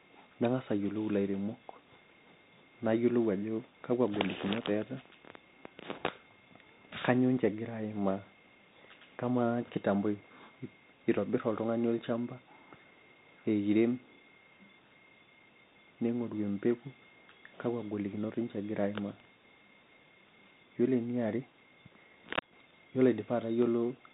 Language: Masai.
, nangas ayiolou ilairemok nayiolou ajo kakwa golikinot eeta , kanyioo ninche egira aimaa, kamaa kitambo itobir oltungani olchamba , eirem , ningoru empeku kakwa golinot ninche egira aimaa . Yiolo eneare , yiolo aidipa atayiolo